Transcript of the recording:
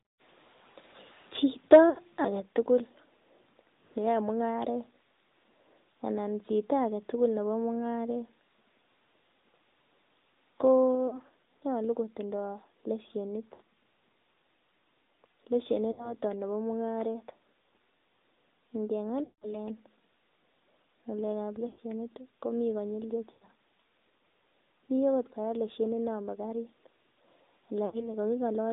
Chito agetugul neyoe mung'aret anan chito agetugul nebo mung'aret konyalu kotindoi fishnet leshenit noton nebo mungaret ngengalalen ng'alek kab leshenit komii konyil chechang' miten kora leshenit ab karit kagingololen